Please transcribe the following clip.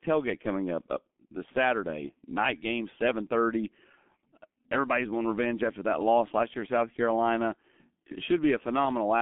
tailgate coming up, up uh, this Saturday night game, seven thirty. Everybody's wanting revenge after that loss last year at South Carolina. It should be a phenomenal